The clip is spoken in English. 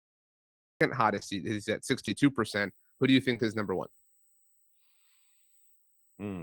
second hottest seat. He's at 62%. Who do you think is number one? Hmm.